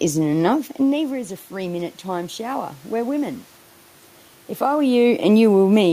isn't enough, and neither is a three minute time shower. We're women. If I were you and you were me,